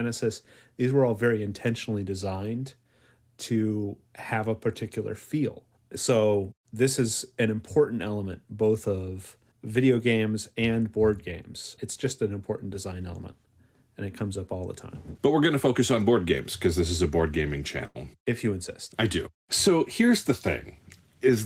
Genesis, these were all very intentionally designed to have a particular feel. So, this is an important element both of video games and board games. It's just an important design element and it comes up all the time. But we're going to focus on board games because this is a board gaming channel. If you insist. I do. So, here's the thing is